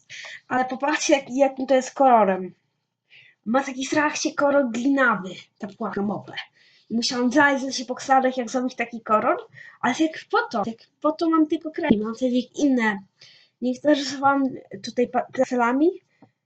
Ale popatrzcie jakim jak to jest kolorem. Ma taki się kolor glinawy, ta płaska mopę. Musiałam zajrzeć się po ksarach, jak zrobić taki kolor, ale jak po to, jak po to mam tylko kredki, mam wtedy inne. Niektóre rysowałam tutaj plakselami,